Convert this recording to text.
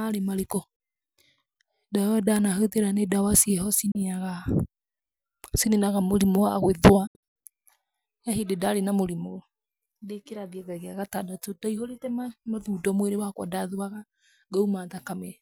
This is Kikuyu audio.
marĩ marĩkũ? Ndawa ndanahũthĩra nĩ ndawa ciĩho cininaga cininaga mũrimũ wa gũĩthũa. He hĩndĩ ndaarĩ na mũrimũ, ndĩ kĩrathi anga gĩa gatandatũ. Ndaihũrĩte mathundo mwĩrĩ wakwa, ndathũaga ngauma thakame,